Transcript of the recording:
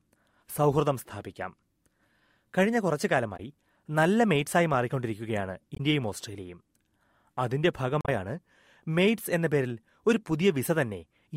സൗഹൃദം സ്ഥാപിക്കാം കഴിഞ്ഞ കുറച്ചു കാലമായി നല്ല മെയ്റ്റ്സായി മാറിക്കൊണ്ടിരിക്കുകയാണ് ഇന്ത്യയും ഓസ്ട്രേലിയയും അതിന്റെ ഭാഗമായാണ് മെയ്റ്റ്സ് എന്ന പേരിൽ ഒരു പുതിയ വിസ തന്നെ